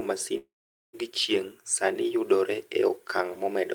masinde gi chieng' sani yudore e okang' momedore.